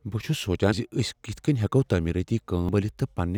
بہٕ چھس سوچان ز أسۍ کتھ کٔنۍ ہیکو تعمیرٲتی کٲم سنبالتھ تہٕ پنٛنہ